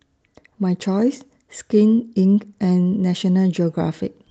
My Choice Skin Inc and National Geographic